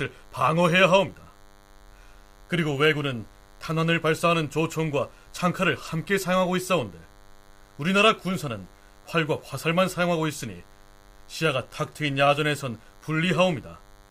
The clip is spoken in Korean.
것을 방어해야 하옵니다. 그리고 왜군은 탄환을 발사하는 조총과 창칼을 함께 사용하고 있어온데 우리나라 군사는 활과 화살만 사용하고 있으니 시야가 탁 트인 야전에선 불리하옵니다.